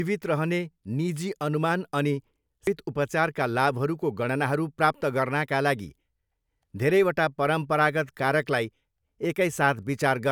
जीवित रहने निजी अनुमान अनि उपचारका लाभहरूको गणनाहरू प्राप्त गर्नाका लागि धेरैवटा परम्परागत कारकलाई एकैसाथ विचार